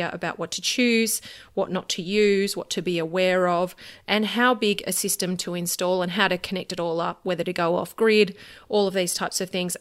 about what to choose, what not to use, what to be aware of, and how big a system to install and how to connect it all up, whether to go off grid, all of these types of things.